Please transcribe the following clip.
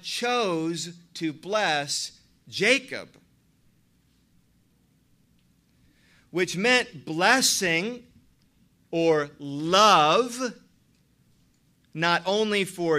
chose to bless Jacob, which meant blessing or love not only for